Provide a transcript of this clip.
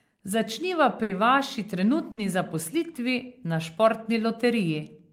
Začniva pri vaši trenutni zaposlitvi na športni loteriji.